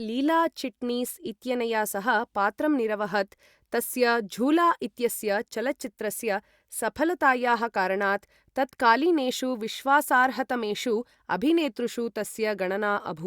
लीला चिट्णीस् इत्यनया सह पात्रं निरवहत्, तस्य झूला इत्यस्य चलच्चित्रस्य सफलतायाः कारणात् तत्कालीनेषु विश्वासार्हतमेषु अभिनेतृषु तस्य गणना अभूत्।